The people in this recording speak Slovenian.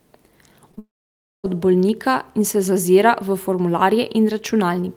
od bolnika in se zazira v formularje in računalnike.